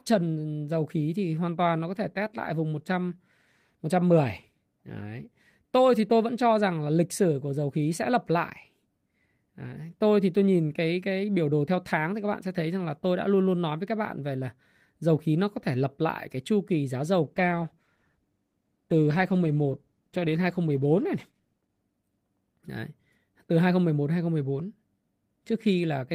trần dầu khí thì hoàn toàn nó có thể test lại vùng 100 110. Đấy tôi thì tôi vẫn cho rằng là lịch sử của dầu khí sẽ lặp lại Đấy. tôi thì tôi nhìn cái cái biểu đồ theo tháng thì các bạn sẽ thấy rằng là tôi đã luôn luôn nói với các bạn về là dầu khí nó có thể lặp lại cái chu kỳ giá dầu cao từ 2011 cho đến 2014 này, này. Đấy. từ 2011 2014 trước khi là cái